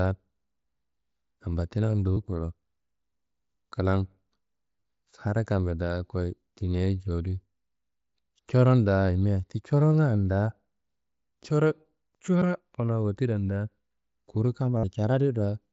da ambatina ndowu kurowu klan hara kambe da koyi tineyi cowodi, coron da ayimia ti corongan da coro coro kuna wotirriya da kuru kamma caradiro da